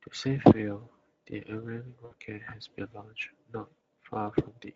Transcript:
To save fuel, the Ariane rocket has been launched not far from the